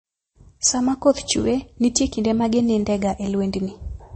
Sama koth chue, nitie kinde ma ginindega e lwendni.